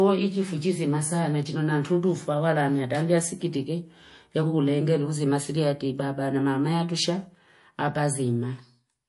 ichi fijizi masahana, chino nantutufa wala madalia sikitike, ya kule ngenuzi masiriati baba na mama yatusha, hapa zima.